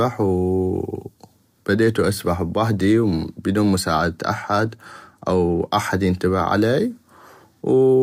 ووو وبديتو اسبح وحدي بدون مساعدة احد او احد ينتبه علي وو